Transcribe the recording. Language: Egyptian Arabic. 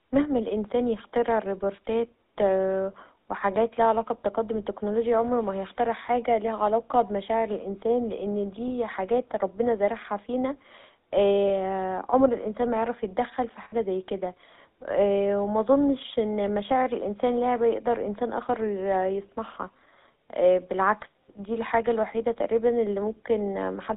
مهما الإنسان يخترع ريبورتات و حاجات ليها علاقه بتقدم التكنولوجيا عمره ما هيخترع حاجه ليها علاقه بمشاعر الانسان لان دي حاجات ربنا زارعها فينا عمر الانسان ما يعرف يدخل في حاجه زي كدا و مظنش ان مشاعر الانسان لعبه يقدر انسان آخر يصنعها بالعكس دي الحاجه الوحيده تقريبا اللي ممكن محدش